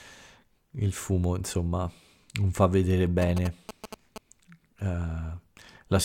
Il fumo, insomma, non fa vedere bene eh, la